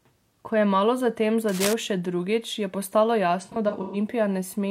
Ko je malo za tem zadel še drugič, je postalo jasno, da Olimpija ne sme